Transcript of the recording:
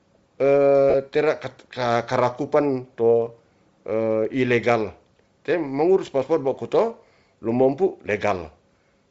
tera kat ka karakupan to ilegal te mangurus paspor wa kuto lumompu legal.